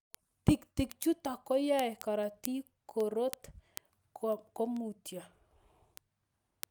Tig'tik chutok koyae karatik korot komutio